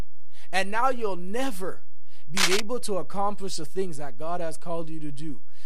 And now you'll never be able to accomplish the things that God has called you to do.